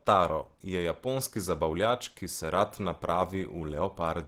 Taro je japonski zabavljač, ki se rad napravi v leopardji